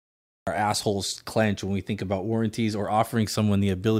kind our assholes clench when we think about warranties or offering someone the ability